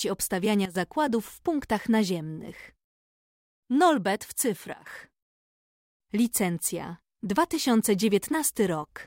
obstawiania zakładów w punktach naziemnych. Nolbet w cyfrach. Licencja 2019 rok.